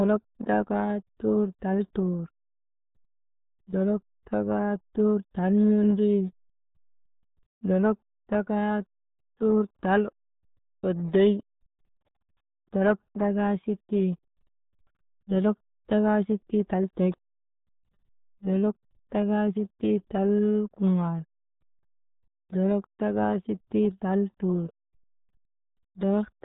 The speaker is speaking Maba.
dolok dakaa tuur tal tuur, dolok dakaa tuur tal mendrii, dolok dakaa tuur tal oddoy, dolok dakaa sittii, dolok dakaa sittii tal tek, dolok dakaa sittii tal kuŋaal, dolok dakaa sittii tal tuur, dolok